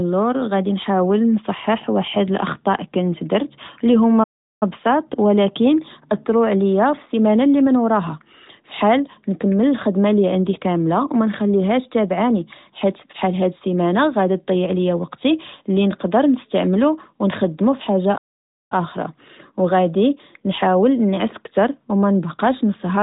الور، غدي نحاول نصحح واحد الأخطاء كنت درت، لهما بساط ولكين أترو عليا في السمانة لمن وراها، فحال نكمل الخدمة لعندي كاملة أومنخليهاش تابعاني، حيت فحال هاد السمانة غدي ضيع ليا وقتي لنقدر نستعملو أونخدمو في حاجة أخرى. أوغدي نحاول نعس كتر أو منبقاش نسهر